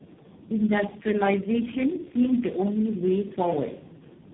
industrialisation seemed the only way forward